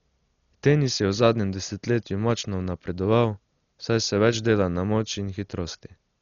Tenis je v zadnjem desetletju močno napredoval, saj se več dela na moči in hitrosti.